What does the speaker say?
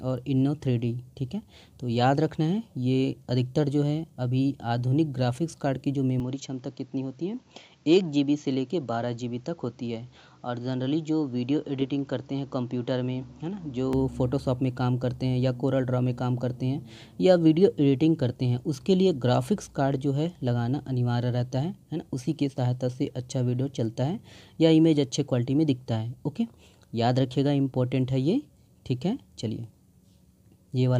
और इन्नो थ्री ठीक है तो याद रखना है ये अधिकतर जो है अभी आधुनिक ग्राफिक्स कार्ड की जो मेमोरी क्षमता कितनी होती है एक जी से लेके बारह जी तक होती है और जनरली जो वीडियो एडिटिंग करते हैं कंप्यूटर में है ना जो फ़ोटोशॉप में काम करते हैं या कोरल ड्रा में काम करते हैं या वीडियो एडिटिंग करते हैं उसके लिए ग्राफिक्स कार्ड जो है लगाना अनिवार्य रहता है है ना उसी की सहायता से अच्छा वीडियो चलता है या इमेज अच्छे क्वालिटी में दिखता है ओके याद रखिएगा इम्पोर्टेंट है ये ठीक है चलिए ये वाला